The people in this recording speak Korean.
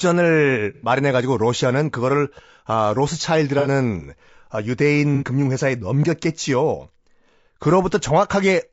급전을 마련해 가지고 러시아는 그거를 아, 로스차일드라는 아, 유대인 금융회사에 넘겼겠지요 그로부터 정확하게